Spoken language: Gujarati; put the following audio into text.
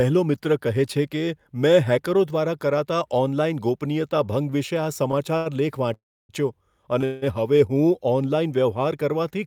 પહેલો મિત્ર કહે છે કે, મેં હેકરો દ્વારા કરાતા ઓનલાઈન ગોપનીયતા ભંગ વિશે આ સમાચાર લેખ વાંચ્યો, અને હવે હું ઓનલાઈન વ્યવહાર કરવાથી